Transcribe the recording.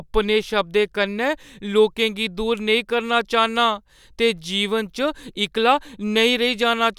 अपने शब्दें कन्नै लोकें गी दूर नेईं करना चाह्न्नां ते जीवन च इक्कला नेईं रेही जाना